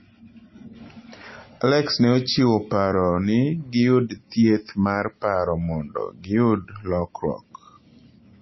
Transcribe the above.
Alex ne ochiwo paro ni giyud thieth mar paro mondo giyud lokruok